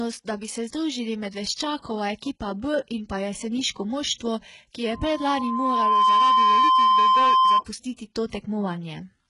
da bi se združili Medveščakova ekipa B in pa jeseniško moštvo, ki je predlani moralo zaradi velikih dolgov zapustiti to tekmovanje.